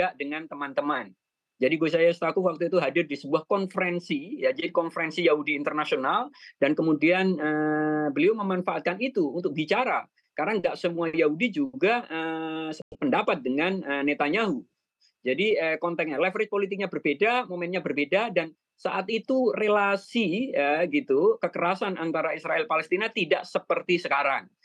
dengan teman-teman jadi Gus Yahya Stakuf waktu itu hadir di sebuah konferensi, ya jadi konferensi Yahudi internasional, dan kemudian eh, beliau memanfaatkan itu untuk bicara, karena nggak semua Yahudi juga eh, sependapat dengan eh, Netanyahu. Jadi eh, kontennya leverage politiknya berbeda, momennya berbeda, dan saat itu relasi ya, gitu kekerasan antara Israel Palestina tidak seperti sekarang.